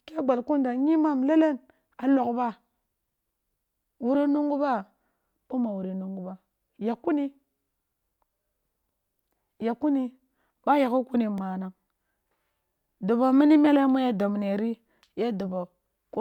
jya gbal kunda yimban lelen a logba, wino mungu ba, boma wuni munguba yakhkuni ba yagho kuri manang, dobo mini mele mi ya do bri, ya dobo mini mele mi ya dobri, ya dobo